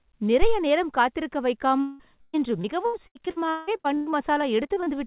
நிறைய நேரம் காத்திருக்க வைக்காமல் இன்று மிகவும் சீக்கிரமாகவே பன்னீர் மசாலா எடுத்து